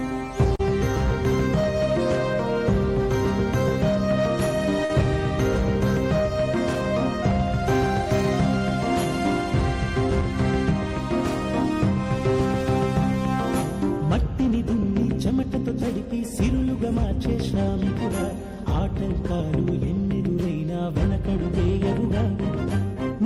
మట్టిని దున్ని చెమటతో తడిపి సిరులుగా మార్చే శ్రామికుడా ఆటంకాలు ఎన్నెదురైనా వెనకడు వేయరుగా